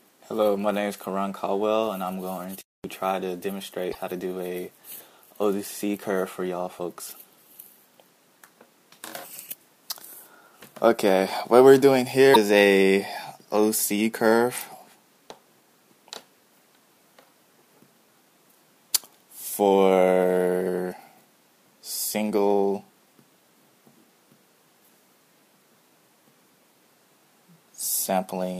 Hello, my name is Quran Caldwell, and I'm going to try to demonstrate how to do a ODC curve for y'all folks. Okay, what we're doing here is a OC curve for single sampling